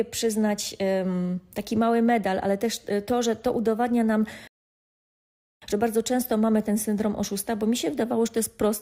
przyznać taki mały medal, ale też e, to, że to udowadnia nam, że bardzo często mamy ten syndrom oszusta, bo mi się wydawało, że to jest prosty